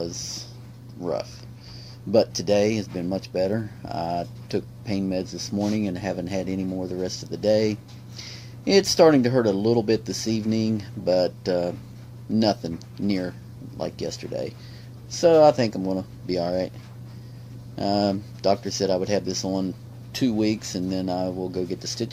was rough. But today has been much better. I took pain meds this morning and haven't had any more the rest of the day. It's starting to hurt a little bit this evening, but uh, nothing near like yesterday. So I think I'm going to be alright. Um, doctor said I would have this on two weeks and then I will go get the stitches